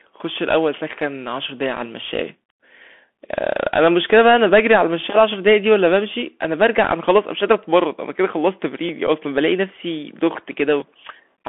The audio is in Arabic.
خش الاول سخن 10 دقايق على المشاية آه، انا المشكله بقى انا بجري على المشوار 10 دقايق دي ولا بمشي انا برجع انا خلاص أنا مش قادر اتمرن انا كده خلصت تمريني اصلا بلاقي نفسي دخت كده